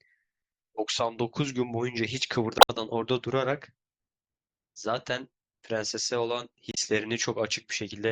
99 gün boyunca hiç kıvırdamadan orada durarak zaten prensese olan hislerini çok açık bir şekilde